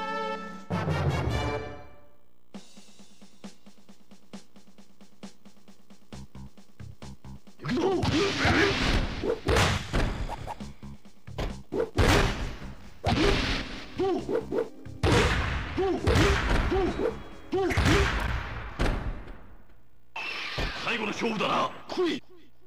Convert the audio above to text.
最後の勝負だなクイッ